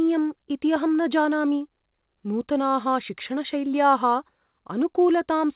इति अहं न जानामि। नूतनाः शिक्षणशैल्याः अनुकूलतां